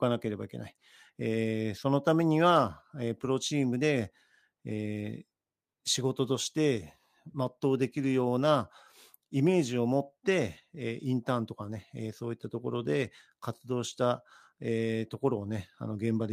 かなければいけない。えー、そのためには、えー、プロチームで、えー、仕事として全うできるようなイメージを持って、えー、インターンとかね、えー、そういったところで活動した、えー、ところをね、あの現場で